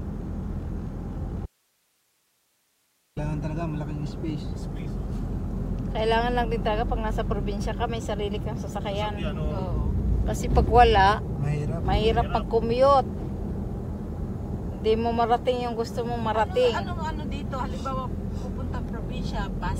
Kailangan talaga malaking space. Space. Kailangan lang din talaga pag nasa probinsya ka, may sarili kang sasakyan. Sasakyan, oo. Oo. Kasi pag wala, mahirap, mahirap pag-commute. Hindi mo marating yung gusto mong marating. Ano, ano, dito? Halimbawa, pupunta probinsya, bus